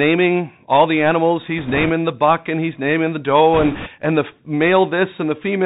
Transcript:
naming all the animals, he's naming the buck and he's naming the doe and, and the male this and the female